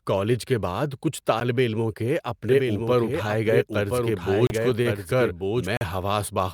‏college کے بعد کچھ طالب علموں کے اپنے اوپر اٹھائے گئے قرض کے بوجھ کو دیکھ کر میں حواس باختہ